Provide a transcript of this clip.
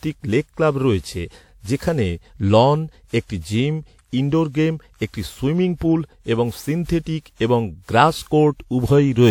lake club রয়েছে যেখানে lawn, একটি জিম, ইনডোর গেম, একটি সুইমিং পুল এবং সিনথেটিক এবং গ্রাস কোর্ট উভয়ই